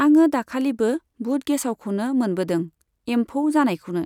आङो दाखालिबो बुट गेसावखौनो मोनबोदों, एम्फौ जानायखौनो।